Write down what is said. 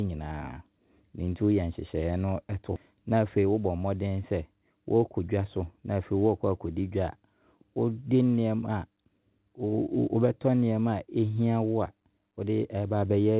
nyinaa. Ɛnti wo yɛ nhyehyɛeɛ no to na afei wo abɔ mmɔden sɛ wo kɔ dwaso na afei wɔkɔ akɔ di dwa a wo de nneɛma a, wo bɛtɔ nneɛma a ɛhia wo a, wo de ɛba bɛyɛ